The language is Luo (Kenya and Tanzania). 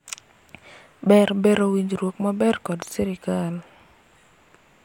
ber bero winjruok maber kod sirikal